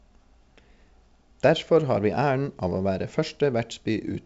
Derfor har vi æren av å være første vertsby